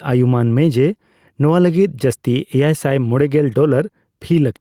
ᱟᱭᱩᱢᱟᱹᱱ ᱢᱮ ᱡᱮ ᱱᱚᱣᱟ ᱞᱟᱹᱜᱤᱫ ᱡᱟᱹᱥᱛᱤ ᱮᱭᱟᱭᱥᱟᱭ ᱢᱚᱲᱮᱜᱮᱞ ᱰᱚᱞᱟᱨ ᱯᱷᱤ